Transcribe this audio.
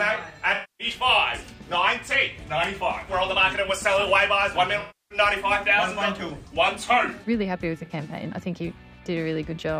and 85. 1995. We're on the market and we're selling way buyers One minute, 195,000. One, two. Really happy with the campaign. I think you did a really good job